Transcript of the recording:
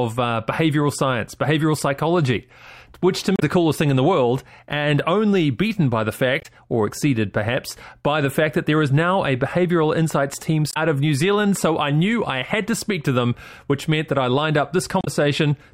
of uh, behavioral science, behavioral psychology which to the coolest thing in the world, and only beaten by the fact, or exceeded perhaps, by the fact that there is now a behavioural insights team out of New Zealand, so I knew I had to speak to them, which meant that I lined up this conversation